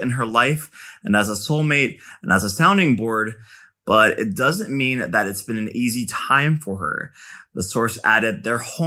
in her life and as a soulmate and as a sounding board, but it doesn't mean that it's been an easy time for her. The source added, their home